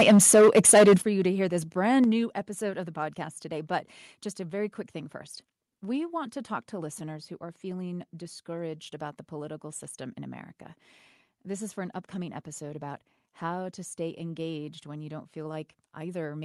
am so excited for you to hear this brand new episode of the podcast today, but just a very quick thing first. We want to talk to listeners who are feeling discouraged about the political system in America. This is for an upcoming episode about how to stay engaged when you don't feel like either